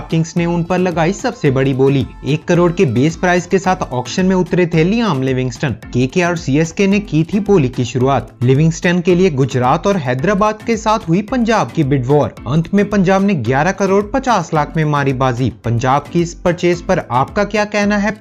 Kings ने उन पर लगाई सबसे बड़ी बोली एक करोड़ के बेस प्राइस के साथ ऑक्शन में उतरे थे लियाम लिविंगस्टन के के और के ने की थी बोली की शुरुआत लिविंगस्टन के लिए गुजरात और हैदराबाद के साथ हुई पंजाब की बिड वॉर अंत में पंजाब ने ग्यारह करोड़ पचास लाख में मारी बाजी पंजाब की इस परचेज पर आपका क्या कहना है